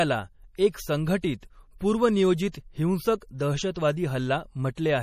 'एक संघटित, पूर्वनियोजित हिंसक दहशतवादी हल्ला' म्हटले